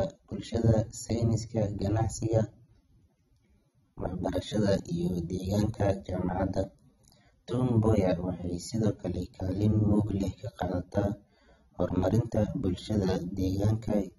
hawshooda. Intaa waxaa dheer, isticmaalka gari gacan wuxuu yareeyaa halista dhaawacyada